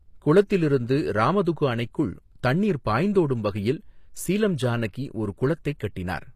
குளத்திலிருந்து ராமதுகு அணைக்குள் தண்ணீர் பாய்ந்தோடும் வகையில் சீலம் ஜானகி ஒரு குளத்தைக் கட்டினார்.